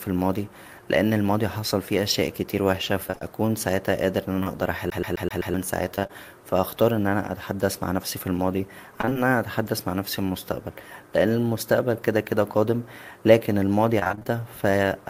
فالماضى لان الماضى حصل فيه اشياء كتير وحشه فا اكون ساعتها قادر ان انا اقدر احلها من ساعتها فهختار ان انا اتحدث ع نفسى فالماضى عن ان انا اتحدث مع نفسى فالمستقبل لان المستقبل كدا كدا قادم لكن الماضى عدا فا